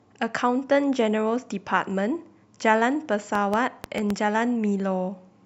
Accountant General's Department Jalan Pesawat and Jalan Melor